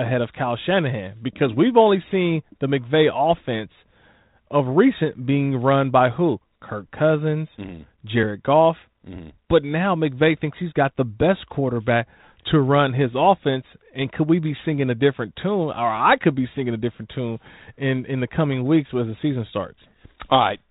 ahead of Kyle Shanahan because we've only seen the McVay offense of recent being run by who? Kirk Cousins, mm-hmm. Jared Goff. Mm-hmm. But now McVay thinks he's got the best quarterback to run his offense. And could we be singing a different tune, or I could be singing a different tune in in the coming weeks as the season starts? All right.